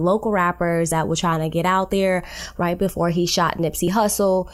local rappers that were trying to get out there right before he shot Nipsey Hussle.